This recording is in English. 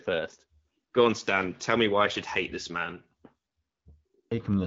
first. Go on, Stan. Tell me why I should hate this man. Take him in the